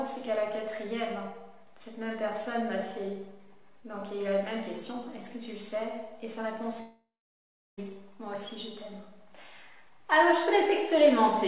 c'est qu'à la quatrième, cette même personne m'a fait donc il y a la même question Est-ce que tu le sais Et sa réponse Oui, moi aussi je t'aime. Alors, je vous laisse expérimenter.